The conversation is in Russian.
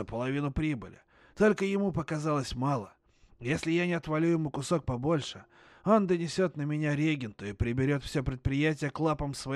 половину прибыли. Только ему показалось мало. Если я не отвалю ему кусок побольше, он донесет на меня регенту и приберет все предприятия к лапам